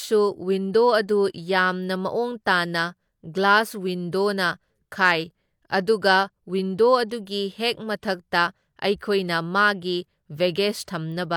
window ꯑꯗꯨ ꯌꯥꯝꯅ ꯃꯑꯣꯡ ꯇꯥꯅ ꯒ꯭ꯂꯥꯁ ꯋꯤꯟꯗꯣꯅ ꯈꯥꯏ, ꯑꯗꯨꯒ ꯋꯤꯟꯗꯣ ꯑꯗꯨꯒꯤ ꯍꯦꯛ ꯃꯊꯛꯇ ꯑꯩꯈꯣꯏꯅ ꯃꯥꯒꯤ ꯕꯦꯒꯦꯁ ꯊꯝꯅꯕ